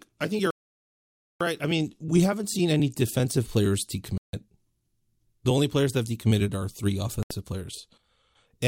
I think you're right. I mean, we haven't seen any defensive players decommit. The only players that have decommitted are three offensive players.